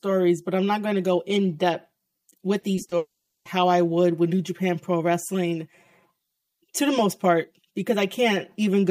stories, but I'm not going to go in depth with these stories how I would with New Japan Pro Wrestling to the most part, because I can't even